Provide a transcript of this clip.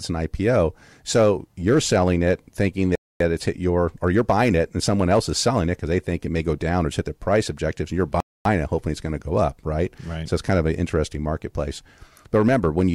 it's an IPO. So you're selling it thinking that it's hit your, or you're buying it and someone else is selling it because they think it may go down or it's hit their price objectives. And you're buying it, hopefully it's going to go up, right? Right. So it's kind of an interesting marketplace. But remember, when you